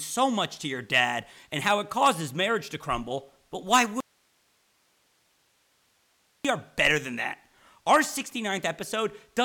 so much to your dad and how it causes marriage to crumble, but why would we are better than that. Our 69th episode